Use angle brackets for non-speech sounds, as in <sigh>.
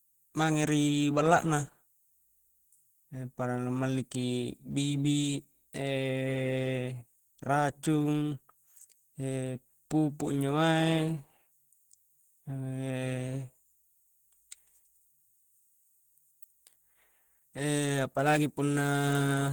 mange ri balla na appada na malli ki bibi' <hesitation> racung, <hesitation> pupu' injo mae <hesitation> apalagi punna